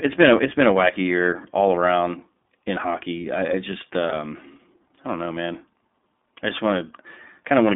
It's been a, it's been a wacky year all around in hockey. I, I just um, I don't know, man. I just want to kind of want